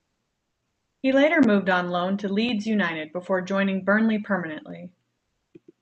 He later moved on loan to Leeds United before joining Burnley permanently.